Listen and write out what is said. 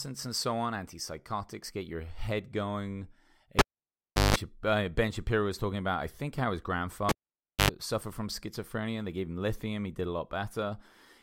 and so on, antipsychotics, get your head going Dave, uh, ben Shapiro was talking about, I think, how his grandfather uh, suffered from schizophrenia. They gave him lithium, he did a lot better.